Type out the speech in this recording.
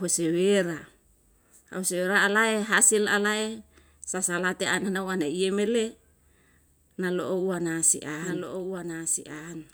auhise riera, au sirera'a lae hasil alae sasalate ananau ana aneiye mele, nalo'o wanase an,